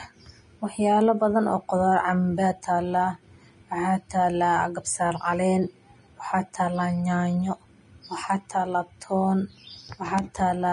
wax yala kale oo badan, canba tala ,maxa tala kabsar calen ,maxa tala yanyo, maxa tala toon ,maxa tala